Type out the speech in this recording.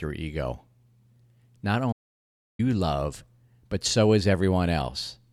your ego. Not only you love, but so is everyone else.